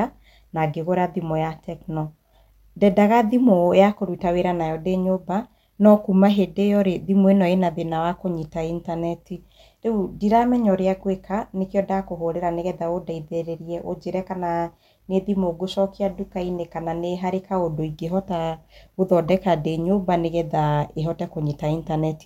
na ngĩgũra thimũ ya Tecno. Ndendaga thimũ ya kũruta wĩra nayo ndĩ nyũmba, no kuma hĩndĩ ĩyo rĩ thimũ ĩno ĩna thĩna wa kũnyita intaneti. Rĩu ndiramenya ũrĩa ngwĩka nĩkĩo ndakũhũrĩra nĩgetha ũndeithĩrĩrie ũnjĩre kana nĩ thimũ ngũcokia nduka-inĩ kana nĩ harĩ kaũndũ ingĩhota gũthondeka ndĩ nyũmba nĩgetha ĩhote kũnyita intaneti